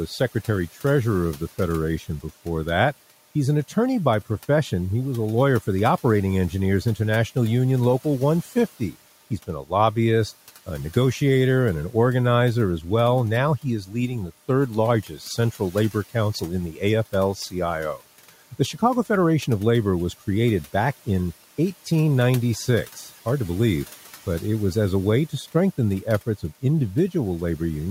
secretary treasurer of the Federation before that. He's an attorney by profession. He was a lawyer for the Operating Engineers International Union Local 150. He's been a lobbyist, a negotiator, and an organizer as well. Now he is leading the third largest Central Labor Council in the AFL CIO. The Chicago Federation of Labor was created back in 1896. Hard to believe, but it was as a way to strengthen the efforts of individual labor unions